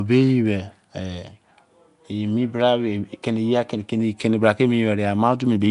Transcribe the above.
mi